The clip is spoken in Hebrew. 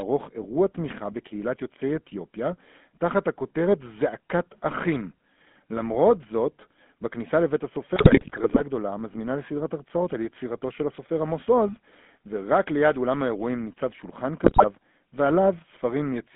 לערוך אירוע תמיכה בקהילת יוצאי אתיופיה, תחת הכותרת זעקת אחים. למרות זאת, בכניסה לבית הסופר ראיתי כרזה גדולה המזמינה לסדרת הרצאות על יצירתו של הסופר עמוס עוז, ורק ליד אולם האירועים ניצב שולחן כתב ועליו ספרים